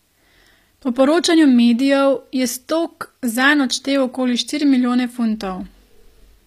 Po poročanju medijev je Stoke zanj odštel okoli štiri milijone funtov.